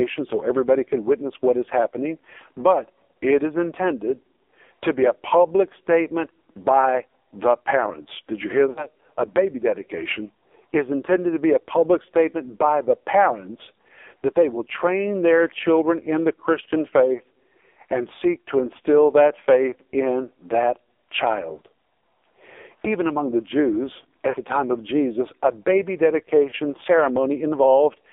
so everybody can witness what is happening. But it is intended to be a public statement by the parents. Did you hear that? A baby dedication is intended to be a public statement by the parents that they will train their children in the Christian faith and seek to instill that faith in that child. Even among the Jews at the time of Jesus, a baby dedication ceremony involved